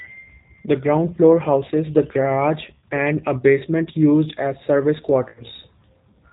The ground floor houses the garage and a basement used as service quarters.